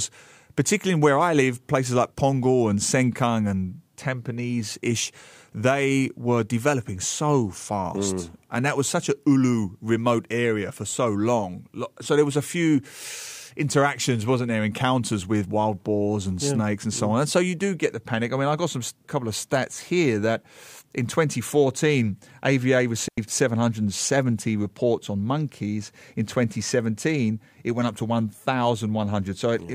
particularly in where I live, places like Punggol and Sengkang and Tampines ish, they were developing so fast. Mm. And that was such a Ulu remote area for so long. So there was a few interactions, wasn't there? Encounters with wild boars and yeah. snakes and so on. And so you do get the panic. I mean, I got some couple of stats here that in 2014, AVA received 770 reports on monkeys. In 2017, it went up to 1,100. So it, it